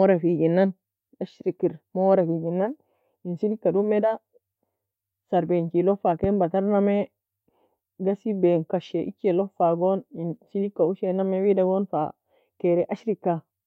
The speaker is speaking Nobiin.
mura figinan ashri kir mura figinan en silika dumeda sarbie enchi log fa ken batarnami ghasiben kashi ichi log fa gon in silika ushinami wida gon fa kairy ashrika,